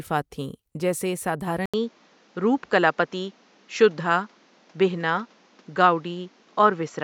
تالیفات تھیں جیسے سادھارنی، روپکلاپتی، شُدھا، بھِنا، گاؤڈی اور ویسرہ۔